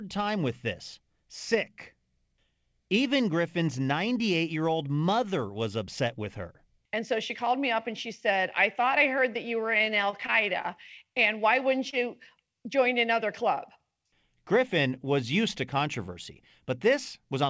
time with this. Sick. Even Griffin's 98 year old mother was upset with her. And so she called me up and she said, I thought I heard that you were in Al Qaeda, and why wouldn't you join another club? Griffin was used to controversy, but this was on